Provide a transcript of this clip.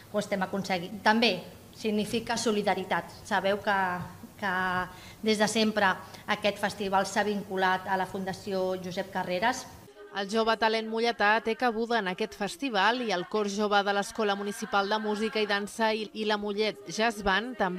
ho estem aconseguint. També significa solidaritat. Sabeu que, que des de sempre aquest festival s'ha vinculat a la Fundació Josep Carreras. El jove talent mulletà té cabuda en aquest festival i el cor jove de l'Escola Municipal de Música i Dansa i, la Mollet Jazz Band també